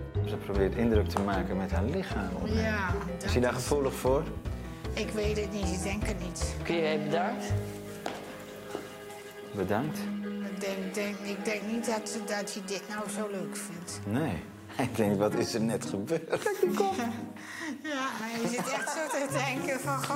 Ze probeert indruk te maken met haar lichaam. Op ja. Is je daar gevoelig voor? Ik weet het niet, ik denk het niet. Oké, jij bedankt. Bedankt ik denk, ik denk niet dat, dat je dit nou zo leuk vindt. Nee. ik denk wat is er net gebeurd? Kijk die kop. Ja, hij zit echt zo te denken van,